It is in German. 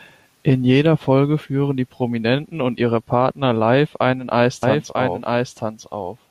In jeder Folge führen die Prominenten und ihre Partner live einen Eistanz auf.